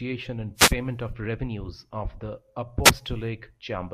and payment of revenues of the Apostolic Chamber.